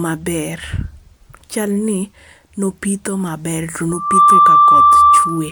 maber, chal ni nopitho maber to nopitho ka koth chwe.